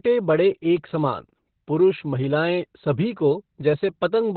बड़े एक सामान, पुरुष महिलाएँ, सभी को जैसे पतंगबाज़ी